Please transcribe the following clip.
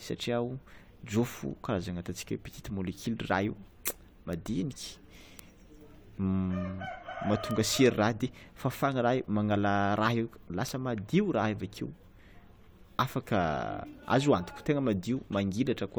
satria jofo karazana ataotsika hoe petite molecule raha io madinika, mahatonga sery raha ty fafagna magnala raha io lasa madio raha io avakeo afaka azo antoko tegna madio mangilatra ko